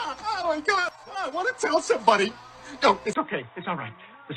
oh, my God. Ah, I want to tell somebody. No, it's okay. It's all right. This will be